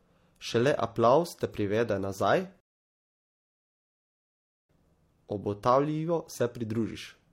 Šele aplavz te privede nazaj, obotavljivo se pridružiš.